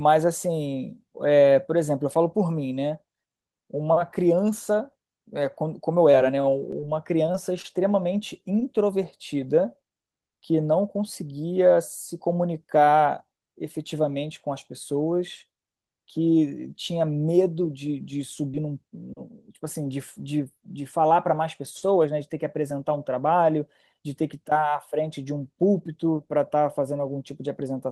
mas assim, é, por exemplo, eu falo por mim, né? Uma criança, é, com- como eu era, né? Uma criança extremamente introvertida que não conseguia se comunicar efetivamente com as pessoas que tinha medo de, de subir num, num- tipo assim, de, de, de falar para mais pessoas, né, de ter que apresentar um trabalho, de ter que estar à frente de um púlpito para estar fazendo algum tipo de